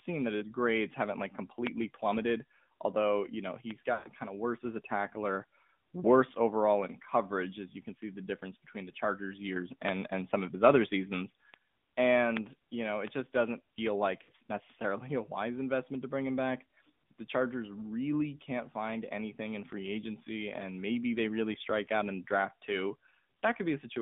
seen that his grades haven't like completely plummeted, although, you know, he's gotten kind of worse as a tackler, worse overall in coverage as you can see the difference between the Chargers years and and some of his other seasons. And, you know, it just doesn't feel like it's necessarily a wise investment to bring him back the Chargers really can't find anything in free agency and maybe they really strike out in the draft too, that could be a